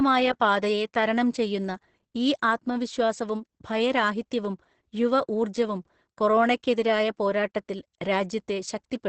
പാതയെ തരണം ചെയ്യുന്ന ഈ ആത്മവിശ്വാസവും ഭയരാഹിത്യവും യുവഊർജ്ജവും കൊറോണയ്ക്കെതിരായ പോരാട്ടത്തിൽ രാജ്യത്തെ ശക്തിപ്പെടുത്തി.